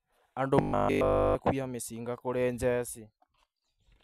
Andũ mangĩhota atĩa kũiya mĩcinga kũrĩ jeshi?